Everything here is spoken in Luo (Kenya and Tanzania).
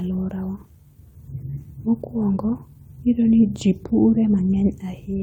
alworawa. Mokwongo, iyudo ni ji pure mang'eny ahinya,